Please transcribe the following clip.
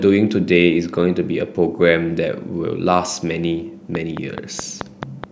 doing today is going to be a program that will last many many years